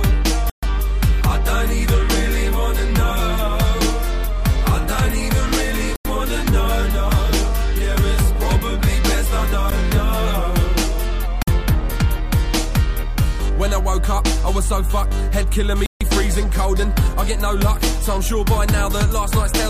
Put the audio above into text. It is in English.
so fucked. Head killing me, freezing cold, and I get no luck. So I'm sure by now that last night's tale's